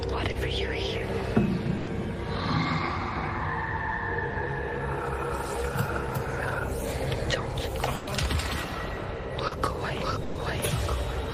whatever you hear, don't look away, look away, look